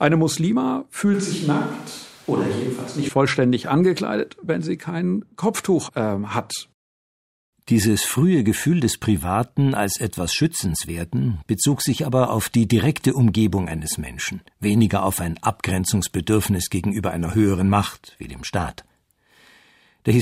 Eine Muslima fühlt sich nackt oder jedenfalls nicht vollständig angekleidet, wenn sie kein Kopftuch äh, hat. Dieses frühe Gefühl des Privaten als etwas Schützenswerten bezog sich aber auf die direkte Umgebung eines Menschen, weniger auf ein Abgrenzungsbedürfnis gegenüber einer höheren Macht wie dem Staat. Der